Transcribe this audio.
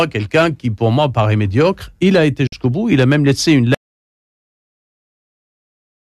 quelqu'un qui pour moi paraît médiocre, il a été jusqu'au bout, il a même laissé une